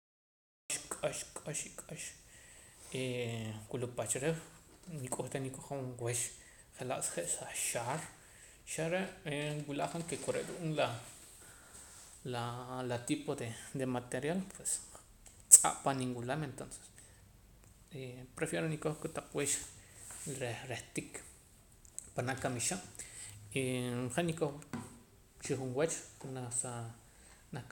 k'ox k'ox y k'ox ee wula pach reh nik'uh ta nikoj wex je'laa je' sa xaar xa re' nwila' han ke kore'eet la la tipo de material pues tz'aa' paam ninwulam entonces prefiero nikoj kotaq weex reh reh tik panaa' kamixe'n ee han nikoj xajun wach janaj sa janaj